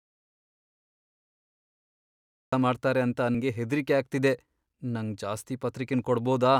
ಮಾಡ್ತಾರೆ ಅಂತ ನಂಗೆ ಹೆದ್ರಿಕೆ ಅಗ್ತಿದೆ. ನಂಗ್ ಜಾಸ್ತಿ ಪತ್ರಿಕೆನ್ ಕೊಡಬೋದಾ?